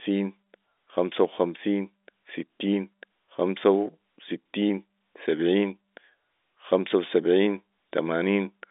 ،خمسين ، خمس وخمسين ، ستين، خمس وستين ،سبعين ،خمس وسبعين ،تمانين